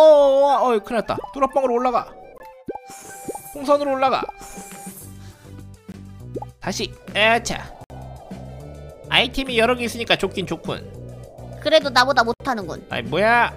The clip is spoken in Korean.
어, 어, 어, 큰일 났다 뚜라뻥으로 올라가 풍선으로 올라가 다시 에차 아이템이 여러 개 있으니까 좋긴 좋군 그래도 나보다 못하는군 아이 뭐야